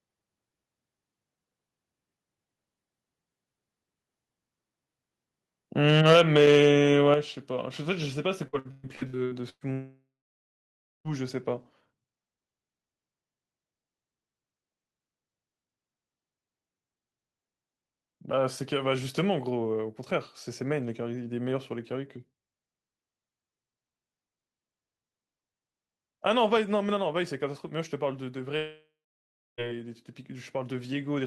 Hmm, ouais, mais. Ouais, je sais pas. En fait, je sais pas c'est quoi le gameplay de, de Skumon, je sais pas. Bah, c'est que. Bah, justement, gros, euh, au contraire, c'est ses mains, les carry- il est meilleur sur les carries Ah non, Vice, non, mais non, non, Vice, c'est catastrophique. Mais moi, je te parle de, de vrais des, des, des pic- je parle de Viego, des